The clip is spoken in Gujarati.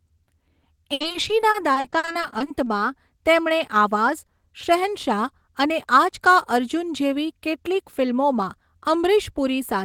એંશીના દાયકાના અંતમાં તેમણે 'આવાઝ', 'શહેનશાહ' અને 'આજ કા અર્જુન' જેવી કેટલીક ફિલ્મોમાં અમરીશ પુરી